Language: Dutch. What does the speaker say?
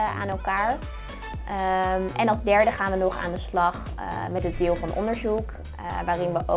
aan elkaar. Ehm, en als derde gaan we nog aan de slag eh, met het deel van onderzoek. waarin we